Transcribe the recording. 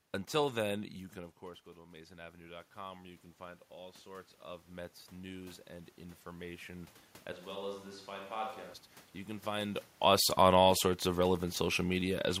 Until then, you can, of course, go to amazingavenue.com where you can find all sorts of Mets news and information, as well as this fine podcast. You can find us on all sorts of relevant social media as